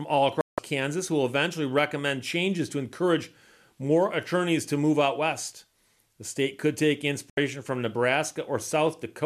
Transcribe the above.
all across Kansas who will eventually recommend changes to encourage more attorneys to move out west. The state could take inspiration from Nebraska or South